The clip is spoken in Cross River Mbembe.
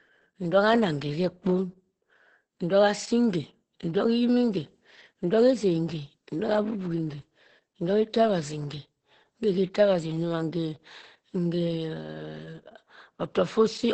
ntogha ana ngeh hegbon ntogha asi nghe nton ehim ngeh ntoghe esem nge ntoghe abubuhu nge ntoghe etawosi ngeh ngeh hi etawa asi ngeh otokk foh usi